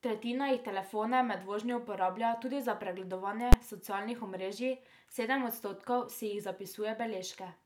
Tretjina jih telefone med vožnjo uporablja tudi za pregledovanje socialnih omrežij, sedem odstotkov si jih zapisuje beležke.